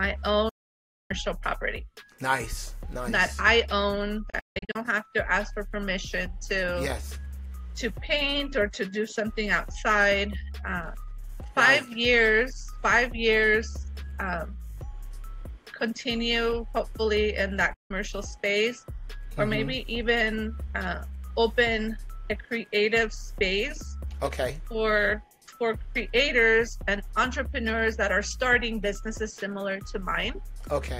my own commercial property. Nice, nice. That I own, that I don't have to ask for permission to. Yes to paint or to do something outside. Uh, five years, five years, um, continue hopefully in that commercial space, or mm-hmm. maybe even uh, open a creative space. Okay. For for creators and entrepreneurs that are starting businesses similar to mine. Okay.